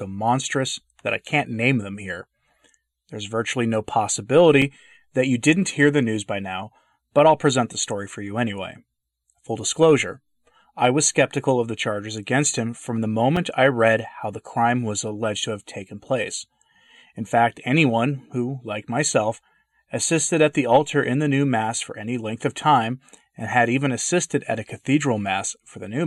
monstrous that I can't name them here. There's virtually no possibility that you didn't hear the news by now, but I'll present the story for you anyway. Full disclosure I was skeptical of the charges against him from the moment I read how the crime was alleged to have taken place. In fact, anyone who, like myself, assisted at the altar in the new Mass for any length of time and had even assisted at a cathedral mass for the new